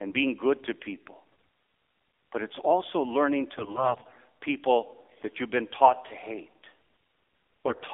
and being good to people, but it's also learning to love people that you've been taught to hate or